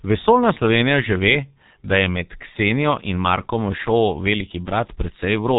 Vesoljna Slovenija že ve, da je med Ksenijo in Markom v šovu Veliki brat precej